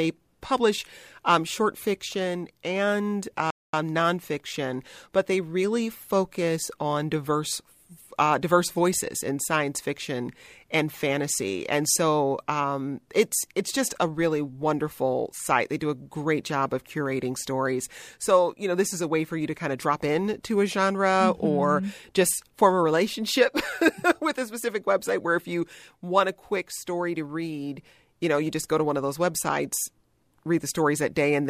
publish um, short fiction and um, nonfiction, but they really focus on diverse uh, diverse voices in science fiction and fantasy. And so um, it's it's just a really wonderful site. They do a great job of curating stories. So you know this is a way for you to kind of drop in to a genre mm-hmm. or just form a relationship with a specific website. Where if you want a quick story to read, you know you just go to one of those websites read the stories that day and